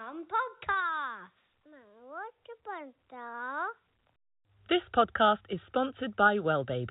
Mum podcast. Mum, what podcast? This podcast is sponsored by Well Baby.